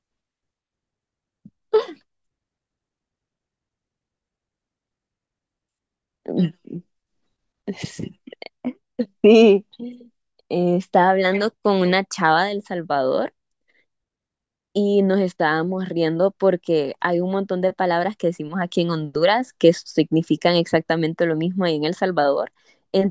Sí, eh, estaba hablando con una chava del Salvador y nos estábamos riendo porque hay un montón de palabras que decimos aquí en Honduras que significan exactamente lo mismo ahí en El Salvador,